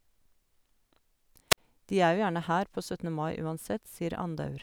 De er jo gjerne her på 17. mai uansett, sier Andaur.